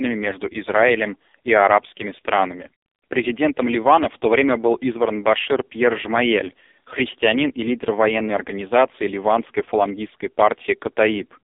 между Израилем и арабскими странами. Президентом Ливана в то время был избран Башир Пьер Жмаель, христианин и лидер военной организации Ливанской фалангистской партии «Катаиб».